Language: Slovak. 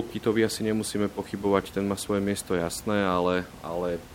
Lukitovi asi nemusíme pochybovať, ten má svoje miesto jasné, ale, ale